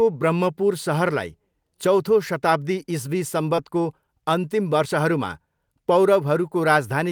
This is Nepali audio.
ब्रह्मपुर सहरलाई चौथो शताब्दी इस्वी संवतको अन्तिम वर्षहरूमा पौरवहरूको राजधानीका